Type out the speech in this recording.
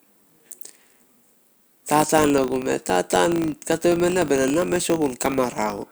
Tataan ogumeh, tataan kato i mena bena na mes ogun Kamarao.